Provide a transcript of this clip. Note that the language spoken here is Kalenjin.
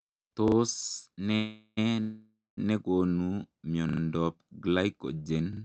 Tos ne nekonuu miondoop Glycogen